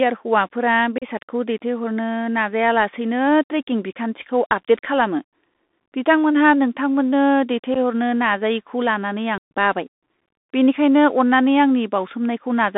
हौवाफोरा बेसादखौ दैथायहरनो नाजायालासैनो ट्रेकिं बिखान्थिखौ आपडेट खालामो। बिथांमोनहा नोंथांमोननो दैथायहरनो नाजायैखौ लानानै आं बाबाय, बेनिखायनो अन्नानै आंनि बावसोमनायखौ नाजाव,